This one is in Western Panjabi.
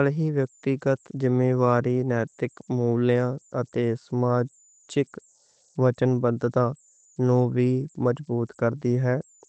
ہی وِیکتی۔ ذمہ واری نیتک مولیاں اتے سماجک وچنبدتا نوں وی۔ مضبوط کر دی ہے۔